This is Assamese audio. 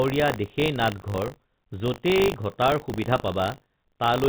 ভাৱৰীয়া দেশেই নাটঘৰ যতেই ঘটাৰ সুবিধা পাবা